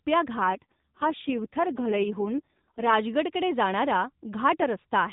गोप्या घाट हा शिवथर घळईहून राजगड कडे जाणारा घाट रस्ता